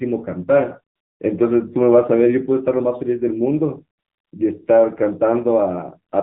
cantar. Entonces tú me vas a ver, yo puedo estar lo más feliz del mundo y estar cantando a, a